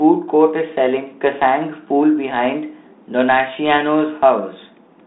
Food Court A Selling Kacang Pool behind Donaciano's House